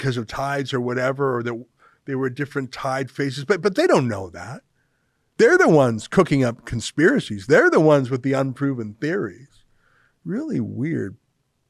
because of tides or whatever, or that there were different tied faces, but but they don't know that. They're the ones cooking up conspiracies. They're the ones with the unproven theories. Really weird.